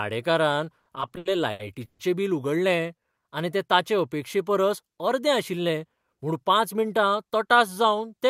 भाडेकारान आपलें लायटीचें बिल उगडलें आनी तें ताचे अपेक्षेपरस अर्दें आशिल्लें म्हूण पांच मिनटां तटास जावन तें